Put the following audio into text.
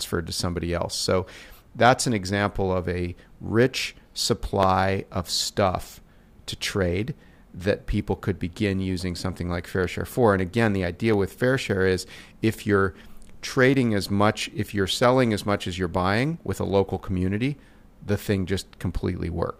to somebody else. So that's an example of a rich supply of stuff to trade that people could begin using something like fair share for. And again, the idea with fair share is if you're trading as much, if you're selling as much as you're buying with a local community, the thing just completely works,